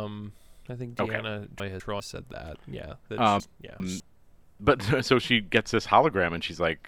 Um, I think Deanna okay. Troi has said that. Yeah. Um, yeah. But so she gets this hologram and she's like,